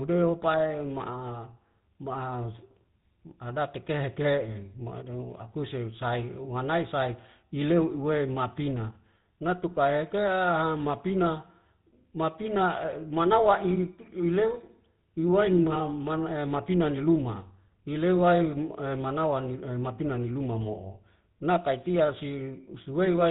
mudeu pai ma'a ma'az adatekehe kehe' akuse husai wanai sai ileu uwei mapina natuka ekea a mapina mapina e'e manawa iwiw tuk iweleu iwai ma mana'e mapina ni luma ileu wai um manawa wani'e wapina ni luma mo'o na kaitia si suwei wait